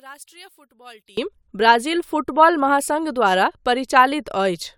राष्ट्रिय football team Brazil football महासङ्घ द्वारा परिचालित अछि।